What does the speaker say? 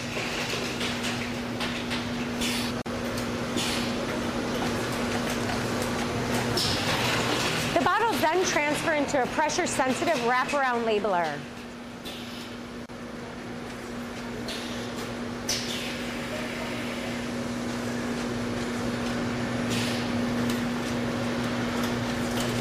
Labels then transfer into a pressure-sensitive wraparound labeler.